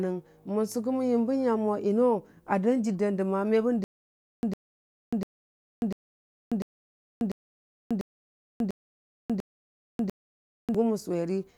mən sʊgʊmən yəmbə nyam mo yino a dan jərdanda mə bən gʊmən sʊweri